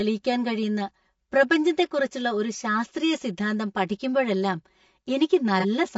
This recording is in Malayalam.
തെളിയിക്കാൻ കഴിയുന്ന പ്രപഞ്ചത്തെക്കുറിച്ചുള്ള ഒരു ശാസ്ത്രീയ സിദ്ധാന്തം പഠിക്കുമ്പോഴെല്ലാം എനിക്ക് നല്ല